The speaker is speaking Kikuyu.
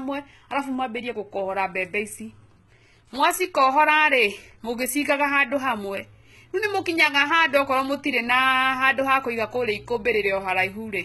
hamwe, arabu mwanjie gũkohora mbembe ici, mwa cikohora rĩ mũgĩcigaga handũ hamwe. Rĩu nĩ mũkinyaga handũ akorwo mũtirĩ na handũ ha kũiga kũrĩa ikũmbĩ rĩrĩ o haraihu rĩ